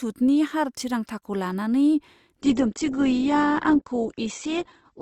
सुतनि हार थिरांथाखौ लानानै दिदोमथि गैयैआ आंखौ एसे